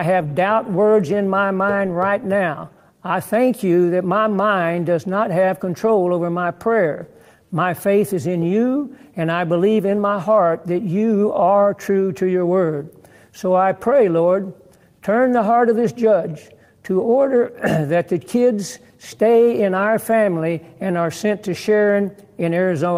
have doubt words in my mind right now I thank you that my mind does not have control over my prayer. My faith is in you, and I believe in my heart that you are true to your word. So I pray, Lord, turn the heart of this judge to order that the kids stay in our family and are sent to Sharon in Arizona